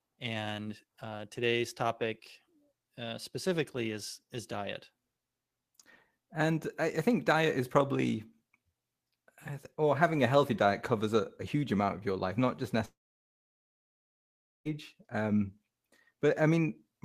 And uh, today's topic uh, specifically is is diet. And I, I think diet is probably or having a healthy diet covers a, a, huge amount of your life, not just age. Um, but I mean,